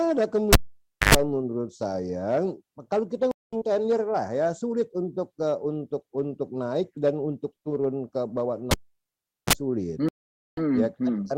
ada kemungkinan kalau menurut saya kalau kita tenir lah ya sulit untuk ke untuk untuk naik dan untuk turun ke bawah enam sulit hmm, ya kan? hmm, karena